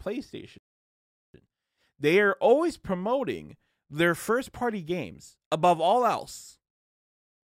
PlayStation, they are always promoting their first party games above all else.